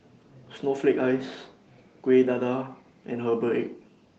Snowflake Ice Kueh Dadar and Herbal Egg